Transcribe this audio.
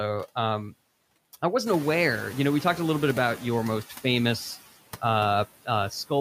Um, I wasn't aware. You know, we talked a little bit about your most famous uh, uh,